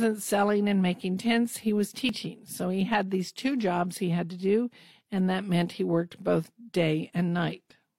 wasn't selling and making tents, he was teaching. So he had these two jobs he had to do, and that meant he worked both day and night.